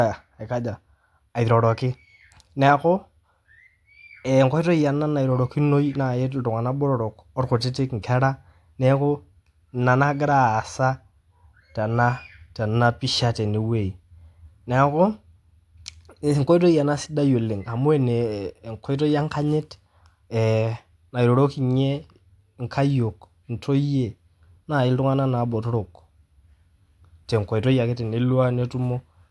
aikaja airoroki. Neeku ee enkoitoi ena nairorokinoi nae eti iltung'anak botorok orkutitik nkera, neeku ina nagira aasa tena tena pisha tene wuei. Neeku enkoitoi ena sidai oleng' amu ene enkoitoi enkanyit ee nairorokinye nkayiok, ntoyie nai iltung'anak naa botorok te nkoitoi ake tenelua netumo